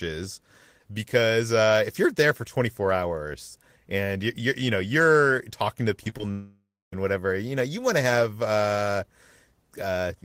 because uh, if you're there for 24 hours and you, you you know you're talking to people and whatever, you know you want to have uh, uh, you